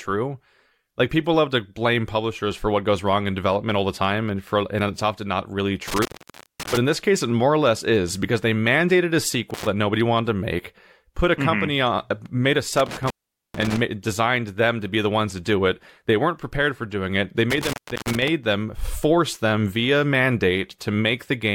true. Like people love to blame publishers for what goes wrong in development all the time, and for and it's often not really in this case, it more or less is because they mandated a sequel that nobody wanted to make put a mm-hmm. company mm-hmm. on, uh, made a sub ma- designed them to be the ones to do it. They weren't prepared for doing it. They made made them force them via mandate to make the